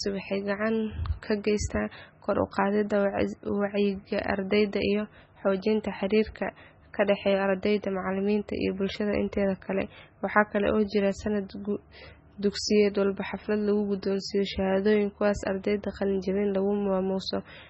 waxay gacan ka geystaan kor u qaadidda wacyiga ardayda iyo xoojinta xiriirka ka dhaxeeya ardayda, macallimiinta iyo bulshada inteeda kale. Waxaa kale oo jira sanad dugsiyeed walba xaflad lagu gudoonsiiyo shahaadooyin kuwaasoo ardayda qalinjabisa lagu maamuuso